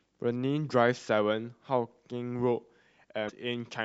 Brani Drive Seven Hawkinge Road and Inn